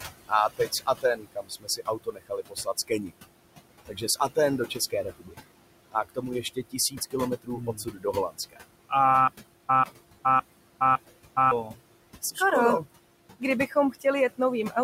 A teď z Aten, kam jsme si auto nechali poslat z Keni. Takže z Aten do České republiky. A k tomu ještě tisíc kilometrů hmm. odsud do Holandska. A nebo? Skoro. Skoro. Kdybychom chtěli jet novým